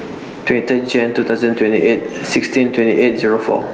twenty ten Jan two thousand twenty eight sixteen twenty eight Zero four